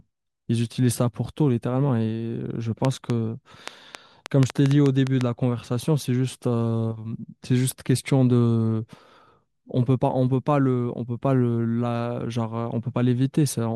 ils utilisent ça pour tout, littéralement. Et euh, je pense que, comme je t'ai dit au début de la conversation, c'est juste, euh, c'est juste question de, on peut pas, on peut pas le, on peut pas le, la, genre, euh, on peut pas l'éviter. ça,